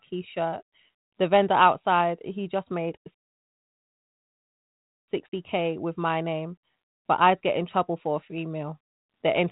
shirt. The vendor outside, he just made 60K with my name, but I'd get in trouble for a free meal. The